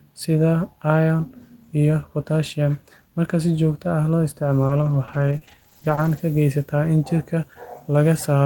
sida iron iyo potassium. Marka si joogto ah loo isticmaalo, waxay gacan ka geysataa in jirka laga saaro